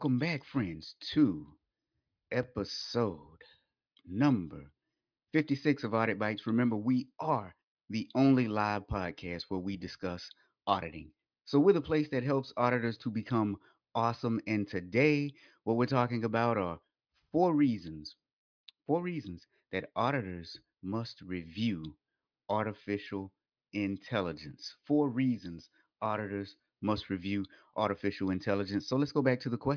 back, friends, to episode number 56 of Audit Bites. Remember, we are the only live podcast where we discuss auditing. So, we're the place that helps auditors to become awesome. And today, what we're talking about are four reasons, four reasons that auditors must review artificial intelligence. Four reasons auditors must review artificial intelligence. So let's go back to the